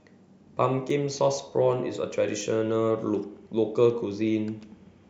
Pumpkin Sauce Prawns is a traditional local cuisine